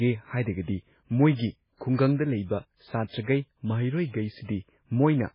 ꯍꯥꯏꯔꯒꯗꯤ ꯃꯣꯏꯒꯤ ꯈꯨꯡꯒꯪꯗ ꯂꯩꯕ ꯁꯥꯇ꯭ꯔꯒꯩ ꯃꯍꯩꯔꯣꯏꯒꯩꯁꯤꯗꯤ ꯃꯣꯏꯅ